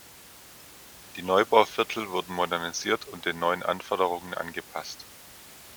Die Neubauviertel wurden modernisiert und den neuen Anforderungen angepasst.